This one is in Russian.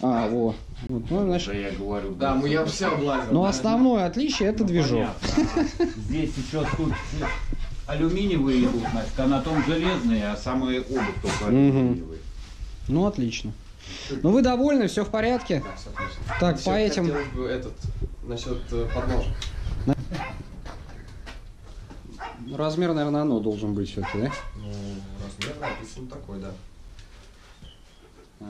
А, во. Вот, ну, значит... Да, я говорю. Да, мы, я все облазил. Но да. основное отличие это ну, движок. Здесь еще ступицы алюминиевые идут, значит, а на том железные, а самые обувь только алюминиевые. Ну, отлично. Ну, вы довольны, все в порядке? Да, все Так, Еще по этим... Бы этот, насчет э, подножек. Размер, наверное, оно должен быть все-таки, да? Ну, размер написан такой, да.